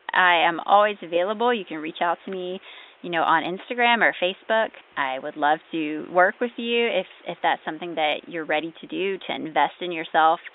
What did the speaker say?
I am always available. You can reach out to me, you know, on Instagram or Facebook. I would love to work with you if if that's something that you're ready to do to invest in yourself